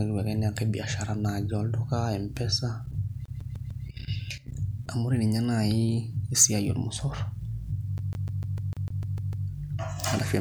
ketiu ake naai enaa enkai biashare ake, olduka, M-pesa amu ore ninye naai esiai ormosorr arashu